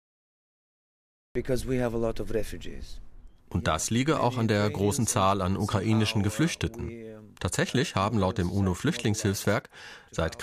das liege auch an der großen Zahl an ukrainischen Geflüchteten. Tatsächlich haben laut dem UNO-Flüchtlingshilfswerk seit